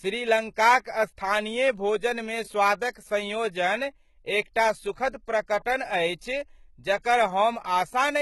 श्रीलंकाक स्थानीय भोजनमे स्वादक संयोजन एकटा सुखद प्रकटन अछि जकर हम आशा